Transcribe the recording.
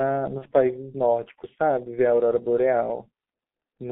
na, nos países nórdicos, sabe? Ver a aurora boreal. Nunca